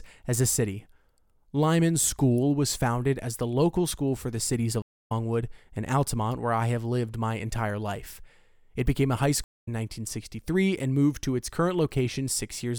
as a city. Lyman School was founded as the local school for the cities of Longwood and Altamonte, where I have lived my entire life. It became a high school in 1963 and moved to its current location six years